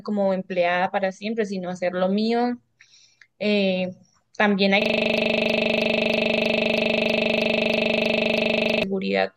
como empleada para siempre, sino hacer lo mío. Eh, también hay seguridad,